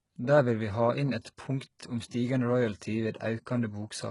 Der vil vi ha inn eit punkt om stigande royalty ved aukande boksal.